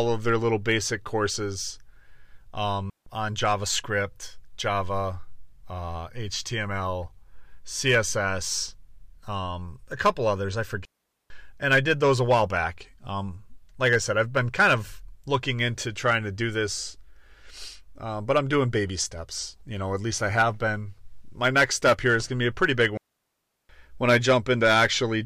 all of their little basic courses um, on JavaScript, Java, uh, HTML, CSS, um, a couple others, I forget. And I did those a while back. Um, like I said, I've been kind of looking into trying to do this, uh, but I'm doing baby steps. You know, at least I have been. My next step here is going to be a pretty big one when I jump into actually